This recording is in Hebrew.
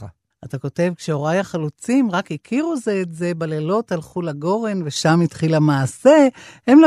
אתה כותב, כשהוריי החלוצים רק הכירו זה את זה, בלילות הלכו לגורן ושם התחיל המעשה. הם לא